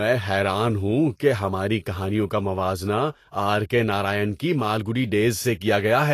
میں حیران ہوں کہ ہماری کہانیوں کا موازنہ آر کے نارائن کی مالگوڈی ڈیز سے کیا گیا